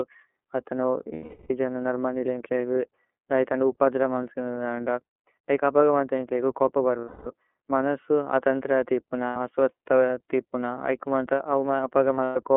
അത്ന ജന। നര്മന്ദില ഏന്ക്ലേഗു ന ഇതന്ദ ഉപദ്ര। മന്തന്ദന്ദ ഏക് അപഗമന്ത ഏന്ക്ലേഗു കോപ। ബര്പുന്ദു മനസു അതന്ത്ര അതിപുന അസ്വസ്ത। അതിപുന ഏക് അപഗമന്ത